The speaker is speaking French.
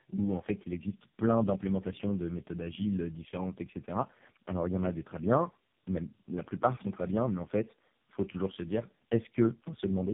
où en fait il existe plein d'implémentations de méthodes agiles différentes, etc. Alors il y en a des très bien, même la plupart sont très bien, mais en fait il faut toujours se dire, est-ce que, enfin se demander